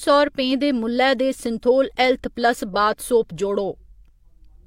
सौ रपें दे मुल्लै दे Cinthol health plus bath soap जोड़ो